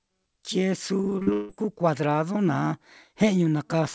Quesu lo kuu cuadrado naá u na kaaso.